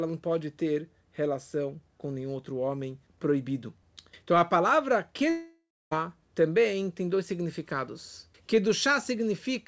não pode ter relação com nenhum outro homem proibido. Então a palavra Kedushá também tem dois significados. Kedushá significa